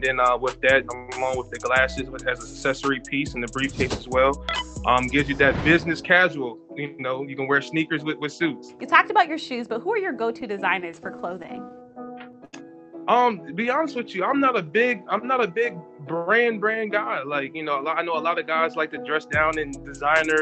then uh, with that, along with the glasses with, as an accessory piece and the briefcase as well, um, gives you that business casual. You know, you can wear sneakers with, with suits. You talked about your shoes, but who are your go-to designers for clothing? Um, to be honest with you, I'm not a big I'm not a big brand brand guy. Like you know, lot, I know a lot of guys like to dress down in designer